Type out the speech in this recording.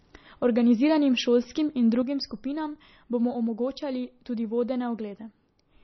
Organiziranim šolskim in drugim skupinam bomo omogočali tudi vodene oglede.